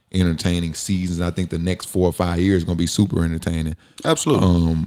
entertaining seasons. I think the next four or five years is gonna be super entertaining. Absolutely. Um,